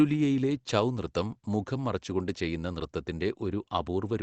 പുരുലിയയിലെ ഛൗ നൃത്തം മുഖം മറച്ചുകൊണ്ട് ചെയ്യുന്ന നൃത്തത്തിൻ്റെ ഒരു അപൂർവ്വ